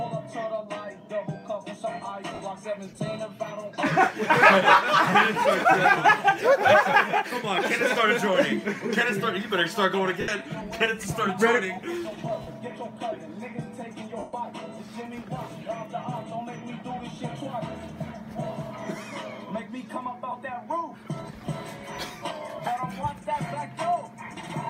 up to the light, double cup with some ice. Block 17 if I don't. Come on, Kenneth started joining. Kenneth started. You better start going again. Kenneth started joining. Make me come up out that roof. I don't that black